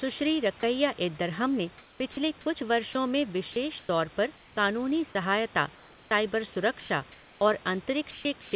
सुश्री Raqia Eddarham ने पिछले कुछ वर्षों में विशेष तौर पर कानूनी सहायता, साइबर सुरक्षा और अंतरिक्ष के